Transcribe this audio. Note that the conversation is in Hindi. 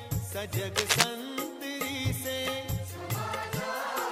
सजग संतरी से